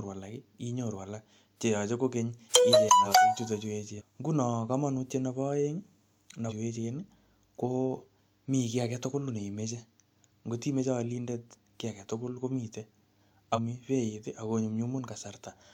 alak , inyoru alak che yoche kogeny chuto chu eechen. Nguno kamanutiet nebo aeng nebo chu eechen komikiagetugul neimeche. Ngotimoche alindet ki agetugul komiten ak beit ak konyumnyumun kasarta